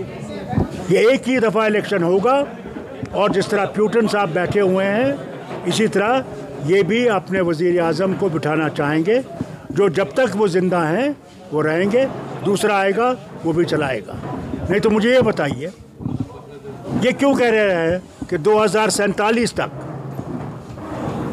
ये एक ही दफ़ा इलेक्शन होगा और जिस तरह प्यूटन साहब बैठे हुए हैं इसी तरह ये भी अपने वजीर अजम को बिठाना चाहेंगे जो जब तक वो ज़िंदा हैं वो रहेंगे दूसरा आएगा वो भी चलाएगा नहीं तो मुझे ये बताइए ये क्यों कह रहे हैं कि दो तक